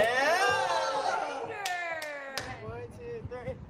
Yeah. One, two, three.